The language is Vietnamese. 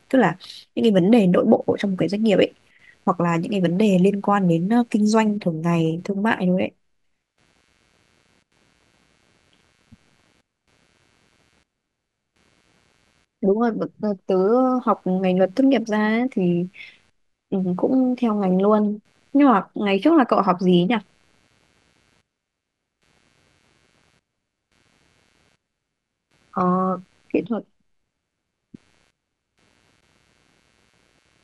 tức là những cái vấn đề nội bộ ở trong một cái doanh nghiệp ấy hoặc là những cái vấn đề liên quan đến ờ, kinh doanh thường ngày thương mại đúng đấy đúng rồi bậc- ờ, tớ học ngành luật tốt nghiệp ra ấy, thì ừ, cũng theo ngành luôn nhưng mà ngày trước là cậu học gì nhỉ ờ, kỹ thuật